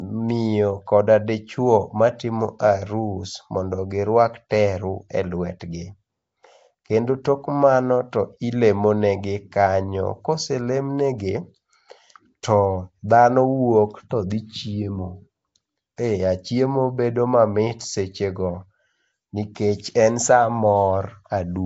miyo koda dichwo ma timo arus mondo gi rwak teru e lwet gi kendo tok mano i lemo negi kanyo kose lemnegi to dhano wuok to dhi chiemo e yawa chiemo bedo ma mit seche go nikech en saa mor